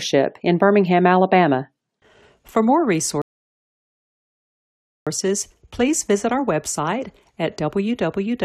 Leadership in Birmingham, Alabama. For more resources, please visit our website at